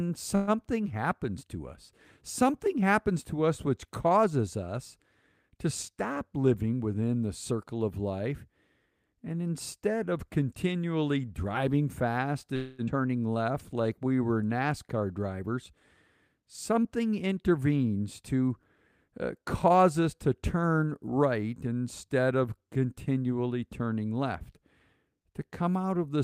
then something happens to us. Something happens to us which causes us to stop living within the circle of life. And instead of continually driving fast and turning left like we were NASCAR drivers, something intervenes to uh, cause us to turn right instead of continually turning left, to come out of the